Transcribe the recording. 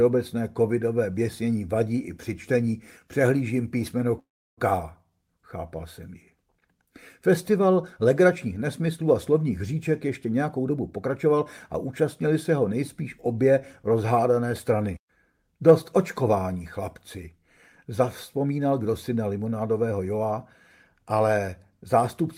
všeobecné covidové běsnění vadí i při čtení. Přehlížím písmeno K. Chápal jsem ji. Festival legračních nesmyslů a slovních říček ještě nějakou dobu pokračoval a účastnili se ho nejspíš obě rozhádané strany. Dost očkování, chlapci, zavzpomínal kdo si na limonádového Joa, ale zástupce